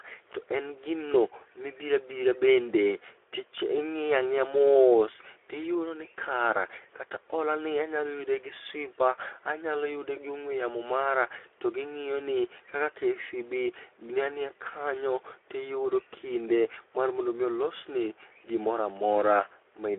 to en gino mibirabira bende ting'iyang'iya mos tiyudo ni kara kata hola ni anyalo yude gi simba. Anyalo yude gi ong'we yamo mara, to ging'iyo ni kaka KCB ni aniya kanyo, tiyudo kinde mar mondo mi olosni gimoramora